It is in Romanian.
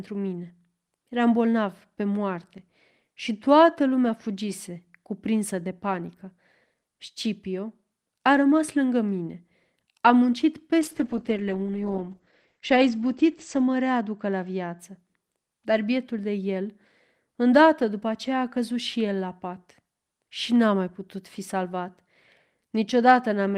mine – Eram bolnav pe moarte și toată lumea fugise, cuprinsă de panică. Scipio a rămas lângă mine. A muncit peste puterile unui om și a izbutit să mă readucă la viață. Dar bietul de el, îndată după aceea a căzut și el la pat și n-a mai putut fi salvat. Niciodată n-am